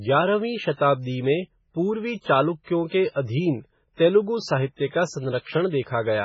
ग्यारहवीं शताब्दी में पूर्वी चालुक्यों के अधीन तेलुगु साहित्य का संरक्षण देखा गया।